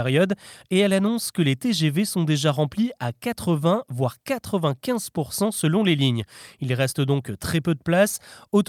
période et elle annonce que les TGV sont déjà remplis à 80 voire 95% selon les lignes. Il reste donc très peu de place. Au